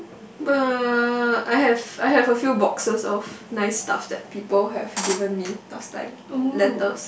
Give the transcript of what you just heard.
uh I have I have a few boxes of nice stuff that people have given me last time letters